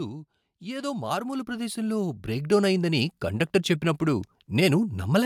ఏదో మారుమూల ప్రదేశంలో బ్రేక్ డౌన్ అయిందని కండక్టర్ చెప్పినప్పుడు నేను